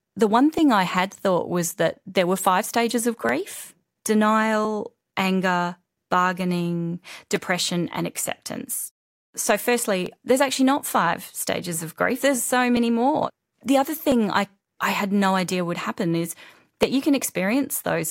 the one thing I had thought was that there were five stages of grief denial, anger, bargaining, depression, and acceptance. So, firstly, there's actually not five stages of grief, there's so many more. The other thing I, I had no idea would happen is that you can experience those